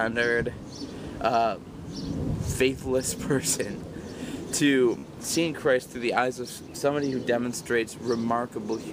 centered, uh, faithless person to seeing Christ through the eyes of somebody who demonstrates remarkable